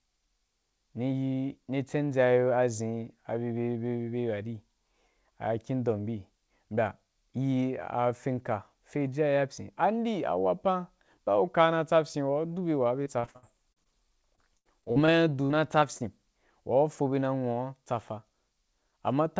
ni yini chanja iyoa zhen a be be be wa ri a kingdom bui mbya yi fyin kafweji a ya pyin an di a wapan bauka na tsafyin wa udu bye wa bye tsafa, u mayi du na tsafyín wa ufo bye san nwuwa tsafa amma